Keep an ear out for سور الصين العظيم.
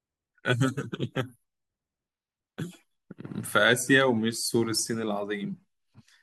في آسيا ومش سور الصين العظيم